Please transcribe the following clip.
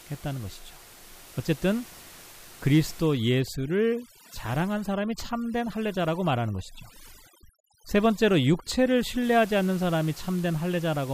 생각했다는 것이죠. 어쨌든 그리스도 예수를 자랑한 사람이 참된 할례자라고 말하는 것이죠. 세 번째로 육체를 신뢰하지 않는 사람이 참된 할례자라고